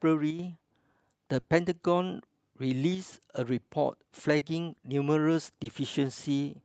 February the Pentagon released a report flagging numerous deficiencies